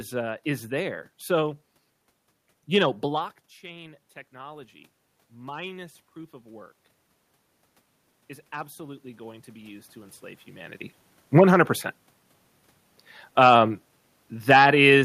uh, is there. So, you know, blockchain technology minus proof of work is absolutely going to be used to enslave humanity 100% um, that is